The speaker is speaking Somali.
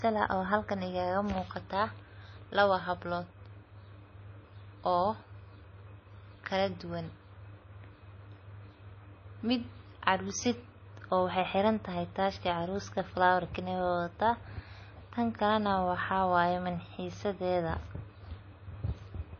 leh oo halkan igaaga muqataa, lawa hablood oo kala duwan ,mid caruusad oo waxey xiran tahay tajka caruuska flower ka na wey wadataa. Tan kale na waxaa waye milxisadeeda.